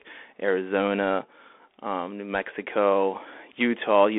Arizona, um, New Mexico, Utah.